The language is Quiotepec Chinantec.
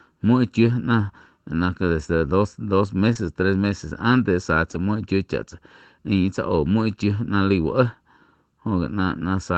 muo íh chiu náh de dos meses tres meses antes záh tsá muo íh chiu cháh ain íh tsá oh muo náh laih úh éh jó gi ná-ná zá